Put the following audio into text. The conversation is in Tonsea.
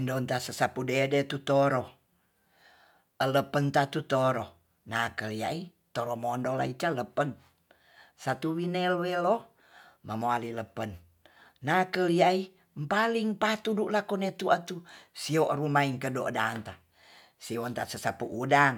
endon ta sesapu dede tu toro elepenta tu toro nakel ya'i toro mondo laical lepen satu winei welou mamoale lepen naken ya'i paling patu du du lakone atu sio rumai kedo data sio tasesapu udang